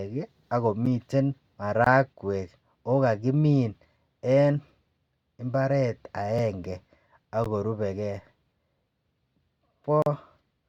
iih ak komiten maragweek ago kagimiin en imbareet agenge ago rubegee, bo